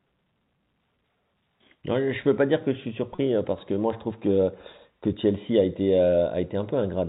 Je ne peux pas dire que je suis surpris parce que moi je trouve que, que Chelsea a été, a été un peu ingrat